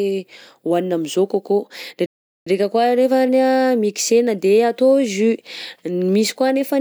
hohanina am'izao coco, ndraindraika koa anefany anh mixena de atao jus, misy koa anefany